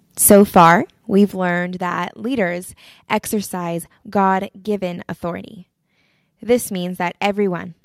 So far, we've learned that leaders exercise God given authority. This means that everyone,